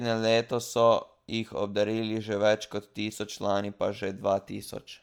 leto so jih obdarili že več kot tisoč, lani pa že dva tisoč.